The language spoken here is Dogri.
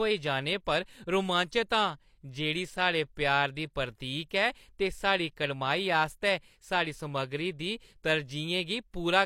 थ्होई जाने पर रोमांचत आं जेह्‌ड़ी साढ़े प्यार दी प्रतीक ऐ ते साढ़ी कड़माई आस्तै साढ़ी समग्गरी दी तरजीहें गी पूरा